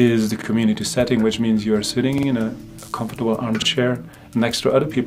is the community setting, which means you are sitting in a comfortable armchair next to other people